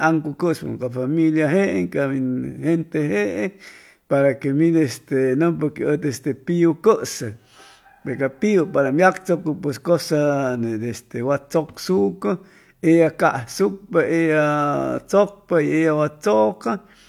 aŋcuc cʉspam ca familia jeeŋ ca min gente jeeŋ para que mid este nʉmpa que ʉd este piu cʉsʉ pe ca piu para quem yagchʉcʉ pues cʉsa net wa chʉcsucʉ ella casucpa ella chʉcpa y ella wa chʉca